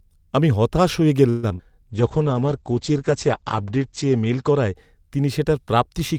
আমি হতাশ হয়ে গেলাম, যখন আমার কোচের কাছে আপডেট চেয়ে মেইল করায় তিনি সেটার প্রাপ্তিস্বীকার